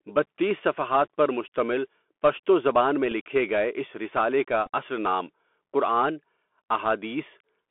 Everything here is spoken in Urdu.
بتیس صفحات پرمشتمل پشتوزبان میں لکھے گئے اس رسالے کااصل نام قرآن، احادیث،